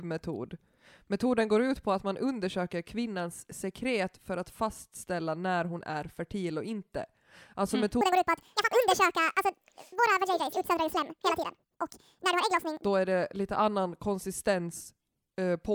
metod. Metoden går ut på att man undersöker kvinnans sekret för att fastställa när hon är fertil och inte. Alltså mm. metoden går ut på att undersöka, alltså våra vajayjays mm. utsöndrar ju slem hela mm. tiden. Och när du har ägglossning, då är det lite annan konsistens Eh,